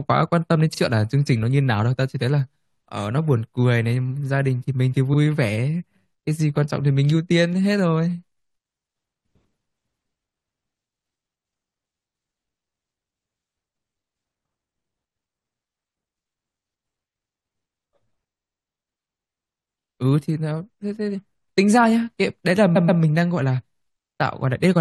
quá quan tâm đến chuyện là chương trình nó như nào đâu, tao chỉ thấy là ở nó buồn cười này, gia đình thì mình thì vui vẻ, cái gì quan trọng thì mình ưu tiên hết rồi. ừ thì nó thế, thế, thế. tính ra nhá cái, đấy là mình đang gọi là tạo gọi là đây gọi